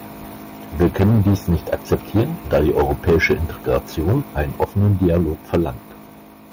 Wir können dies nicht akzeptieren, da die europäische Integration einen offenen Dialog verlangt.